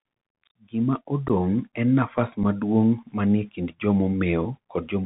Gima odong' en nafas maduong' manie ekind joma omeo koda joma